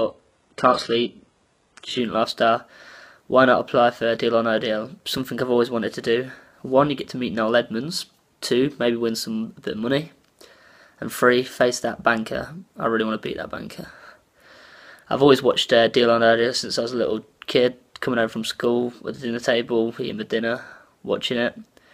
can't sleep, student lifestyle, why not apply for Deal or No Deal? Something I've always wanted to do. One, you get to meet Noel Edmonds. Two, maybe win some a bit of money. And three, face that banker. I really want to beat that banker. I've always watched uh, Deal or No Deal since I was a little kid, coming home from school with the dinner table, eating the dinner, watching it.